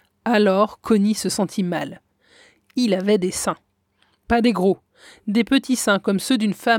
Alors Connie se sentit mal. Il avait des seins. Pas des gros, des petits seins comme ceux d'une femme